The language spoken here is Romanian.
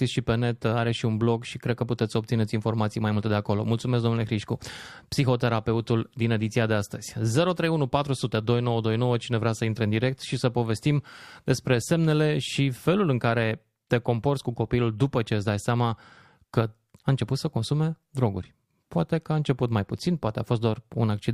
și pe net, are și un blog și cred că puteți obțineți informații mai multe de acolo. Mulțumesc, domnule Hrișcu, psihoterapeutul din ediția de astăzi. 031 400 2929, cine vrea să intre în direct și să povestim despre semnele și felul în care te comporți cu copilul după ce îți dai seama că a început să consume droguri. Poate că a început mai puțin, poate a fost doar un accident,